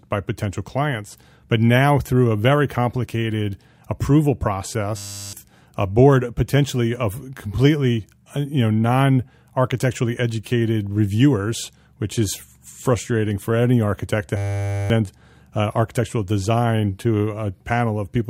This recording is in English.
by potential clients, but now through a very complicated approval process with a board potentially of completely uh, you know non architecturally educated reviewers, which is frustrating for any architect to present uh, architectural design to a panel of people